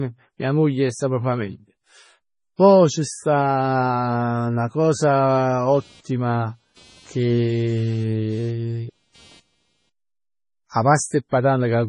Mia moglie 'e sap fa meglio. Poj ci sta la cosa ottima che 'a past 'e patan